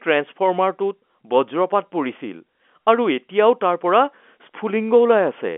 ট্ৰেন্সফৰ্মাৰটোত বজ্ৰপাত পৰিছিল আৰু এতিয়াও তাৰ পৰা স্ফুলিংগ ওলাই আছে